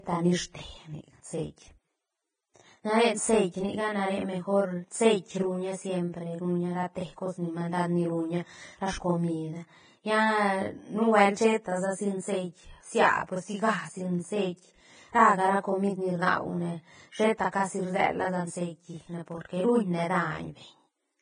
sheta nishte nic ceit na re ceit ni ca na re mejor ceit ruña siempre ruña rate cos ni mandad ni ruña ra scomida lla nu huelt sheta sa sin ceit bsia pues si ga sin ceit ra ca ra comid ni rdaune sheta casi rselasa ceit llicne porque ruñne daiñ beñ.